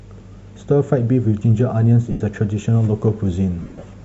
Stir Fry beef with ginger onions is a traditional local cuisine